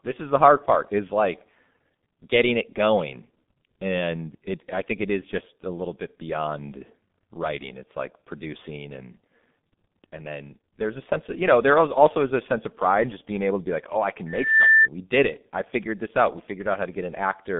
This is the hard part is like getting it going. And it I think it is just a little bit beyond writing. It's like producing and and then there's a sense of you know there also is a sense of pride in just being able to be like oh i can make something we did it i figured this out we figured out how to get an actor